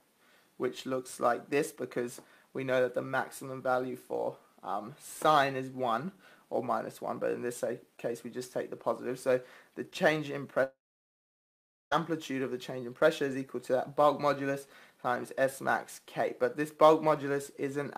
which looks like this because we know that the maximum value for um, sine is 1 or minus 1, but in this case we just take the positive. So the change in pressure amplitude of the change in pressure, is equal to that bulk modulus times S max K. But this bulk modulus isn't